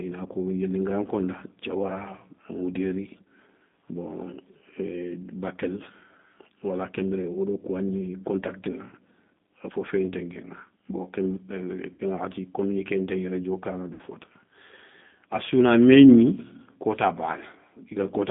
inako, yélingaranko nda, diawara, moudéry, bon bakél. wala kenbiré wodo kouwagni contact ŋa a fo féyinté nkéŋa. Bon ké ken ŋakhati communiké ntéyi rédio kara do fo tana. assouna mé gni, kota bané i ga da kota